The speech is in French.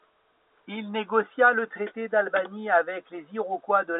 Il négocia le traité d'Albany avec les Iroquois de